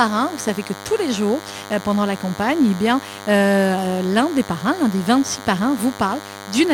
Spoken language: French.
parrain. Vous savez que tous les jours, euh, pendant la campagne, eh bien, euh, l'un des parrains, l'un des 26 parrains, vous parle d'une